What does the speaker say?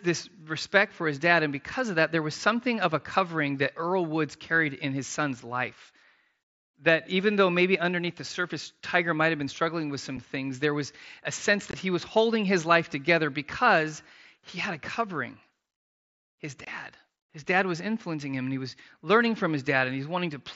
this respect for his dad, and because of that, there was something of a covering that Earl Woods carried in his son's life. That even though maybe underneath the surface, Tiger might have been struggling with some things, there was a sense that he was holding his life together because he had a covering his dad. His dad was influencing him, and he was learning from his dad, and he's wanting to